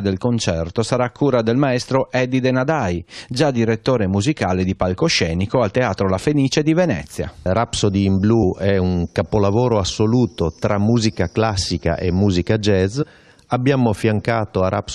del concerto sarà a cura del maestro Eddie Denadai, già direttore musicale di palcoscenico al Teatro La Fenice di Venezia. Rhapsody in Blue è un capolavoro assoluto tra musica classica e musica jazz abbiamo affiancato a Rhapsody